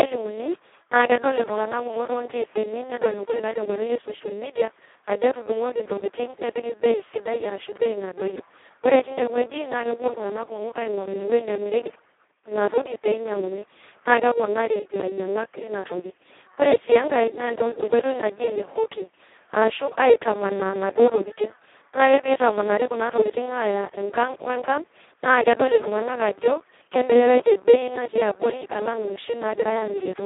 peelimuni naake edol iltung'anak kumok too ntiviini, nedol irkulikai te nkoitoi e social media ajo etudung'oki ntokitin nepiki bei sidai arashu bei nadoyio. Ore tine wueji naake epuo iltung'anak kumok aing'oru ine wuei nemirieki ina toki pee inyang'uni naake eponari ilainyang'ak lina toki. Ore sii enkae naa enkoitoi naji ene hawking arashu aitamanaa naduo tokitin, ore ake piitamanari kuna tokitin aaya enkang' we nkang' naake edol iltung'anak ajo kemiritai te bai natiii abori alang' inoshi naagirai aamirie too